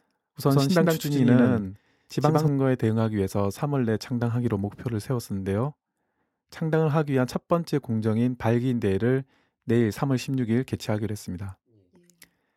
우선 신당 추진위는 지방선거에 대응하기 위해서 3월 내 창당하기로 목표를 세웠었는데요. 창당을 하기 위한 첫 번째 공정인 발기인 대회를 내일 3월 16일 개최하기로 했습니다.